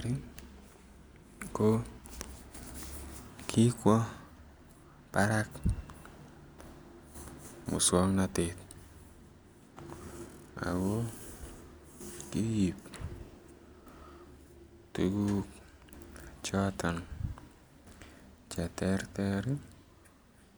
ko kikwo Barak muswongnotet ako kiib tuguk choton che terter ii